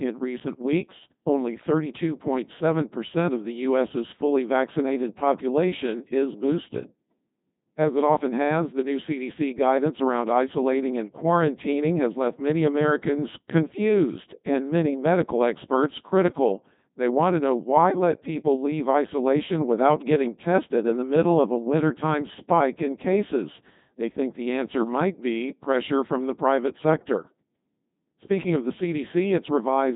in recent weeks. Only 32.7% of the U.S.'s fully vaccinated population is boosted. As it often has, the new CDC guidance around isolating and quarantining has left many Americans confused and many medical experts critical. They want to know why let people leave isolation without getting tested in the middle of a wintertime spike in cases. They think the answer might be pressure from the private sector. Speaking of the CDC, it's revised